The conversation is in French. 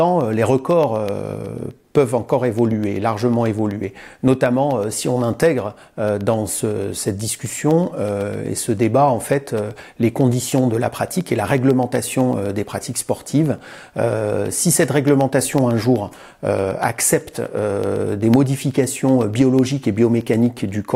autant, euh, les records peuvent encore évoluer, largement évoluer, notamment euh, si on intègre euh, dans cette discussion euh, et ce débat en fait les conditions de la pratique et la réglementation des pratiques sportives. si cette réglementation un jour accepte des modifications biologiques et biomécaniques du corps